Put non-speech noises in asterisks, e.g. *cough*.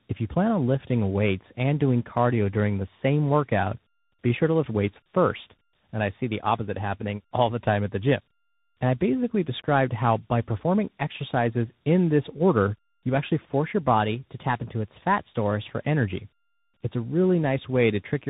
if you plan on lifting weights and doing cardio during the same workout, be sure to lift weights first. And I see the opposite happening *laughs* all the time at the gym. And I basically described how by performing exercises in this order, you actually force your body to tap into its fat stores for energy. It's a really nice way to trick